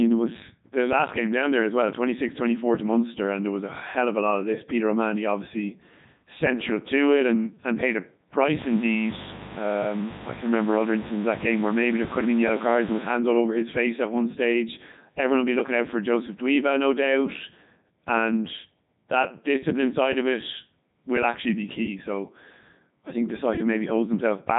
mean, it was the last game down there as well 26 24 to Munster, and there was a hell of a lot of this. Peter O'Mahony, obviously, central to it and, and paid a price indeed. Um, I can remember other instances that game where maybe there could have been yellow cards. It was hands all over his face at one stage. Everyone will be looking out for Joseph Dweba, no doubt. And that discipline side of it will actually be key. So I think the side who maybe holds himself